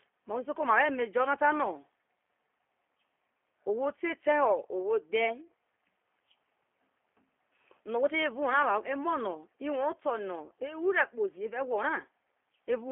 no owho te te ho owho dhe no wo te jo evao uwo ra rue emo no i woti no ewure kpozi evao uwo